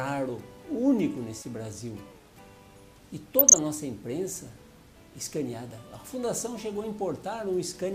raro, único nesse Brasil. E toda a nossa imprensa escaneada. A fundação chegou a importar um scanner